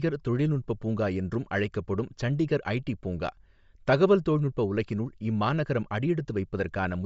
தொழில்நுட்ப பூங்கா என்றும் அழைக்கப்படும் சண்டிகர் ஐடி பூங்கா, தகவல் தொழில்நுட்ப உலகினுள் இம்மாநகரம் அடியெடுத்து வைப்பதற்கான